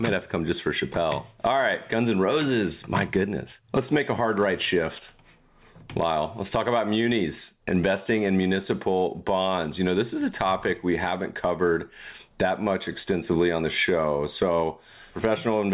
might have to come just for Chappelle. All right, Guns N' Roses. My goodness. Let's make a hard right shift. Lyle, let's talk about munis, investing in municipal bonds. You know, this is a topic we haven't covered that much extensively on the show. So, professional